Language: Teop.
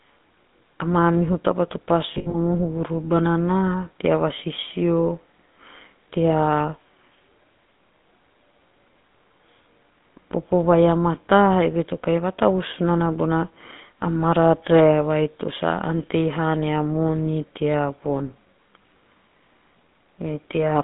amamihu taba topo sue momohu vuru bana naa. tea vasisio. tea popo vai a mataa. eve to kahi vatavus nana bona mararae vai to sa ante haa nia moni tea von. Me tea